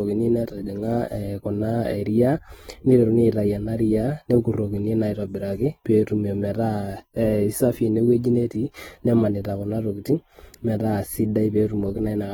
, netijinga kuna eriaa, nitokini aitayu ena riaa nekurokini naa aitobiraki metaa ee isafi ine wueji netii, nemanita kuna tokitin metaa sidai , pee etumoki naa inakata